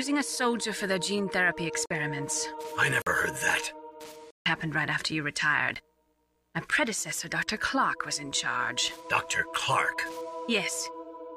using a soldier for their gene therapy experiments. I never heard that. happened right after you retired. My predecessor, Dr. Clark, was in charge. Dr. Clark? Yes.